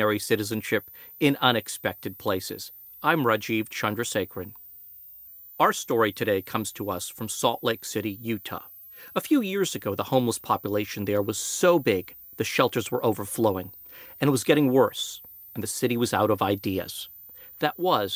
Citizenship in Unexpected Places. I'm Rajiv Chandrasekaran. Our story today comes to us from Salt Lake City, Utah. A few years ago, the homeless population there was so big the shelters were overflowing, and it was getting worse, and the city was out of ideas. That was